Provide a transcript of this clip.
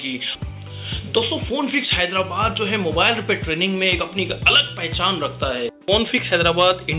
की दोस्तों phone fix Hyderabad जो है मोबाइल रिपेयर ट्रेनिंग में एक अपनी अलग पहचान रखता है फ़ोन फिक्स हैदराबाद